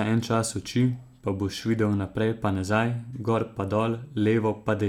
en čas oči, pa boš videl naprej pa nazaj, gor pa dol, levo pa